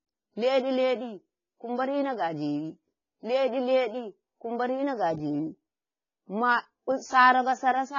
leɗi-leɗi kumbarina ga jewii, leɗi-leɗi kumbarina ga jewii, ma'aussara-ragasa